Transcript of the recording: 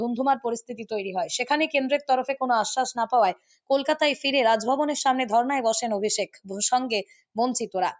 ধুমধুমার পরিস্থিতি তৈরি হয় সেখানে কেন্দ্রের তরফে কোনো আশ্বাস না পাওয়ায় কলকাতায় ফিরে রাজভবনের সামনে ধর্নায় বসেন অভিষেক সঙ্গে বঞ্চিতরা